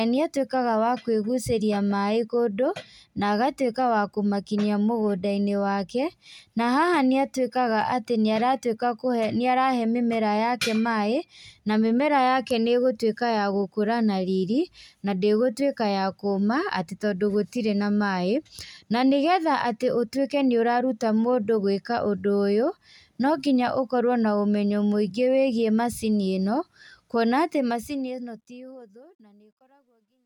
nĩatwĩkaga wa kwĩgucĩria maĩ kũndũ, na agatwĩka wa kũmakinyia mũgũnda-inĩ wake, na haha nĩatwĩkaga atĩ nĩaratwĩka kũhe, nĩarahe mĩmera yake maĩ, na mĩmera yake nĩgũtwĩka ya gũkũra na riri, na ndĩgũtwĩka ya kũma atĩ tondũ gũtirĩ na maĩ, na nĩgetha atĩ ũtwĩke nĩũraruta mũndũ gwĩka ũndũ ũyũ, nonginya ũkorwo na ũmenyo mũingĩ wĩgie macini ĩno, kuona atĩ macini ĩno ti hũthũ, nanĩkoragwo nginya